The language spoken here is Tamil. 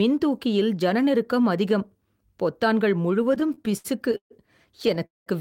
மின்தூக்கியில் ஜனநெருக்கம் அதிகம், பொத்தான்கள் முழுவதும் பிசுக்கு, எனக்கு